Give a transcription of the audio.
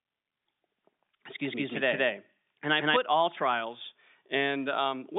excuse me, today. And I put all trials. And um, what